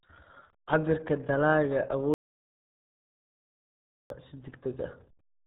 Cabbirka Dalagga Awoodda si degdeg ah.